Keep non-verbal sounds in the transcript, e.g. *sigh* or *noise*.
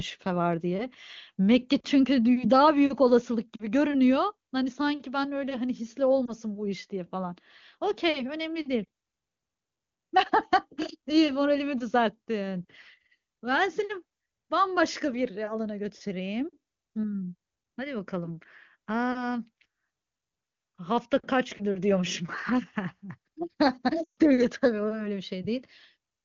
şüphe var diye. Mekke çünkü dü- daha büyük olasılık gibi görünüyor. Hani sanki ben öyle hani hisli olmasın bu iş diye falan. Okey önemli değil. İyi moralimi düzelttin. Ben seni bambaşka bir alana götüreyim. Hmm. Hadi bakalım. Aa, hafta kaç gündür diyormuşum. *laughs* Değil tabii o öyle bir şey değil.